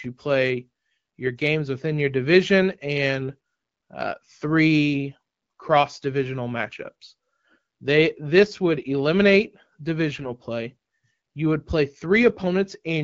You play your games within your division and uh, three cross divisional matchups. They this would eliminate divisional play. You would play three opponents